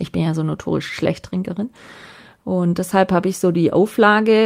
ich bin ja so notorisch Schlechttrinkerin. Und deshalb habe ich so die Auflage,